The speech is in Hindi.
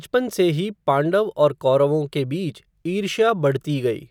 बचपन से ही, पांडव और कौरवों के बीच, ईर्ष्या बढ़ती गई